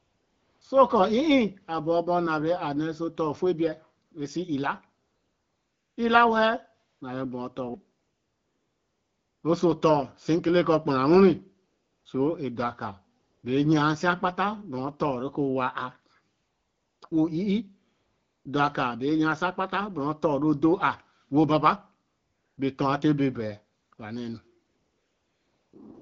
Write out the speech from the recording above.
oko ēē. o bere ye be na bere a naā oso oton o fu ebei sī e la e la we-l na gura oton. wen so ton se kele ka kpun re ru. so edor a kaā be yen sī a kba ta ba re o ton re ke owa a. wo eī-ei. dor a kaā be yen sī akba ta be re oton re odo a wo baba be tor wa te bo ebel ni. wa na en